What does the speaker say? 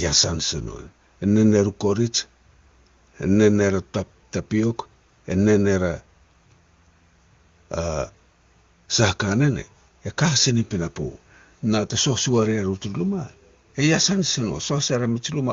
iasan si no, e nen er u korij, e nen er u tap-tapiok, e nen er a sah a kanen te ka si na i pinapo. Na te soh si ua ria ru turu luma, e iasan si no. Soh ser a mij luma